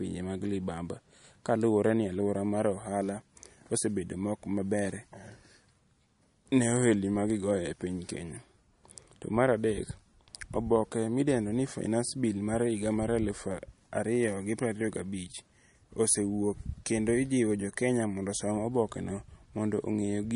pinje mag libamba kaluwore ni aluora mar ohala osebedo ma ok mabere ne ohelni magigoyo e piny Kenya. To maradek oboke midendo ni finance bill mar higa mar alufu ariyo gi prariyo gabich osewuok kendo ijiwo jokenya mondo osom obokeno mondo onge'